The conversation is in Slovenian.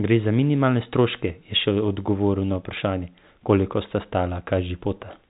Gre za minimalne stroške, je še odgovoril na vprašanje, koliko sta stala kažipota.